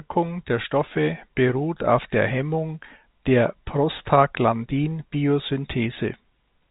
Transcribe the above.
Wirkung der Stoffe beruht auf der Hemmung der Prostaglandin-Biosynthese.